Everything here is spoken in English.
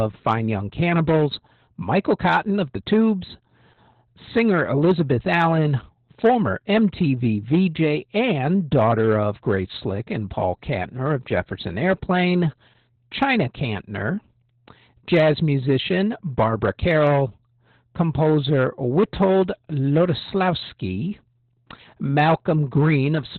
Fine Young Cannibals, Michael Cotten of the Tubes, singer Elizabeth Allen, former MTV VJ and daughter of Grace Slick and Paul Kantner of Jefferson Airplane, China Kantner, jazz musician Barbara Carroll, composer Witold Lutoslawski, Malcolm Green of